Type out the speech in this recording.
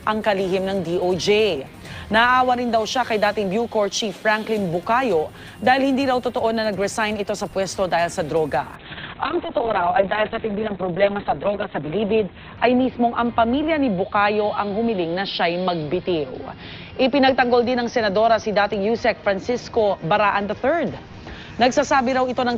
ang kalihim ng DOJ. Naawa rin daw siya kay dating Bucor Chief Franklin Bukayo dahil hindi raw totoo na nag-resign ito sa pwesto dahil sa droga. Ang totoo raw ay dahil sa tindi ng problema sa droga sa bilibid ay mismong ang pamilya ni Bukayo ang humiling na siya'y magbitiw. Ipinagtanggol din ng senadora si dating Yusek Francisco Baraan III. Nagsasabi raw ito ng